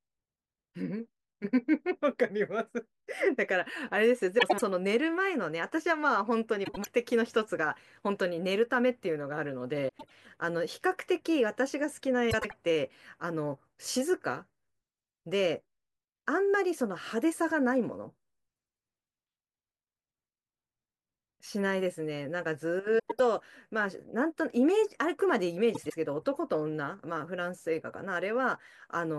うんわかります。だから、あれですよ。でも、その寝る前のね、私はまあ本当に目的の一つが、本当に寝るためっていうのがあるので、あの、比較的私が好きな映画って、あの、静かで、あんまりその派手さがないもの。しないですね。なんかずーっと、まあ、なんと、イメージ、あくまでイメージですけど、男と女、まあ、フランス映画かな、あれは、あの、